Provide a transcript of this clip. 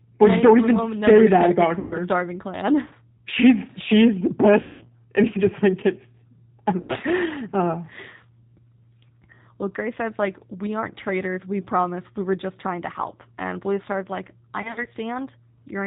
But yeah, don't even say that about her. Starving clan. She's she's the best, and he just like gets. I'm sorry. Uh. Well, Gray Stripe's like, we aren't traitors. We promise. We were just trying to help. And Blue Star's like, I understand. Your